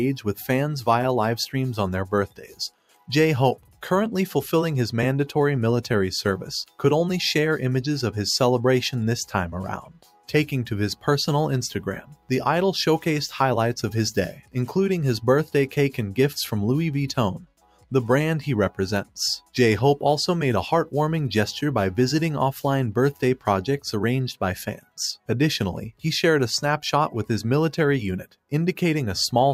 with fans via live streams on their birthdays, J-Hope, currently fulfilling his mandatory military service, could only share images of his celebration this time around taking to his personal Instagram. The idol showcased highlights of his day, including his birthday cake and gifts from Louis Vuitton, the brand he represents. J-Hope also made a heartwarming gesture by visiting offline birthday projects arranged by fans. Additionally, he shared a snapshot with his military unit, indicating a small